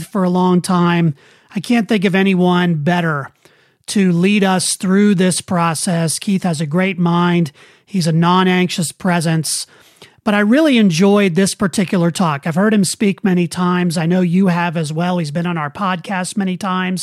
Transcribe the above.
for a long time. I can't think of anyone better to lead us through this process. Keith has a great mind, he's a non anxious presence. But I really enjoyed this particular talk. I've heard him speak many times. I know you have as well. He's been on our podcast many times.